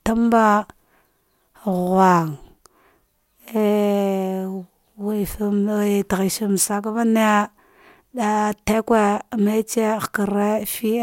tamba ghinga metse a wadif taghismaskallare daya tigue metse hakare,